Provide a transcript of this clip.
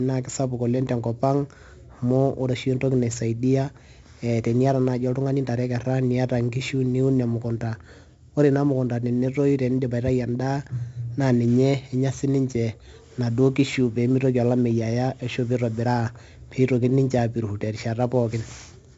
naa kisapuk oleng tenkop ang amu ore oshi entoki naisaidia eteniata naaji oltung'ani intare ekerra niata nkishu niun emukunta ore ina mukunta tenetoyu tenindip aitayu endaa naa ninye enya sininche naduo kishu pee mitoki olameyu aya ashu pitobiraa pitoki ninche apiru terishata pookin.